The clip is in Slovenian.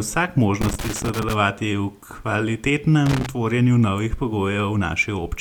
vsak možnosti sodelovati v kvalitetnem tvorjenju novih pogojev v naši